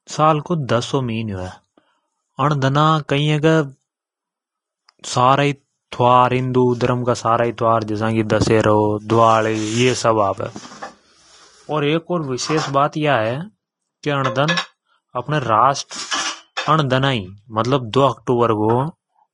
साल को दसवों मिन्यो है। अण दना कई है के सारा ही त्यौहार हिंदू धर्म का आवे जैसा कि दशहरो दवाली। और एक और विशेष बात या है की अन दन मतलब दो अक्टूबर को